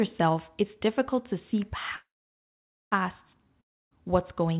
yourself, it's difficult to see past what's going